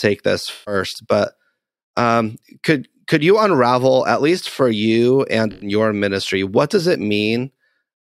take this first, but um, could could you unravel at least for you and your ministry what does it mean